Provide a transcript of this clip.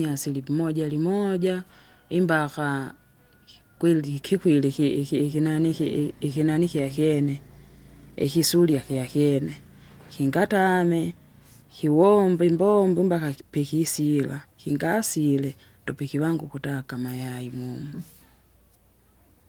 ilinyasi ilimmoja limoja imbaka, kweli ikikwili iki- iki- ikinanii iki- ikinanii kyakyene, ikisulya kyakyene, kingatame, kiwombe imbombo mbaka kipikisiega kingasile, ndopiki vangu ukutaka mayai momu.